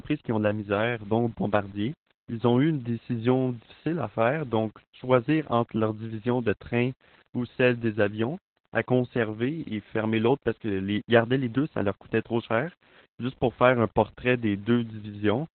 qui ont de la misère, donc Bombardier. Ils ont eu une décision difficile à faire, donc choisir entre leur division de train ou celle des avions à conserver et fermer l'autre parce que les, garder les deux, ça leur coûtait trop cher. Juste pour faire un portrait des deux divisions,